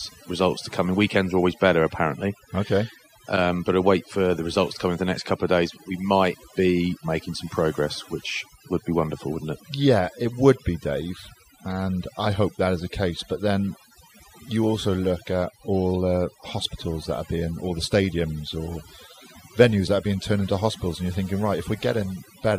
results to come in. Weekends are always better, apparently. Okay um, but wait for the results to come in the next couple of days. We might be making some progress, which would be wonderful, wouldn't it? Yeah, it would be, Dave. And I hope that is the case. But then you also look at all the hospitals that are being, all the stadiums or venues that are being turned into hospitals, and you're thinking, right, if we're getting better